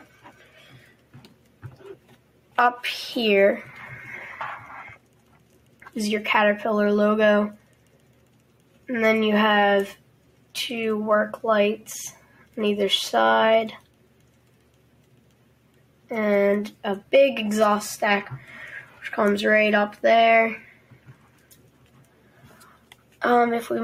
up here is your Caterpillar logo. And then you have two work lights on either side. And a big exhaust stack which comes right up there. Um, if we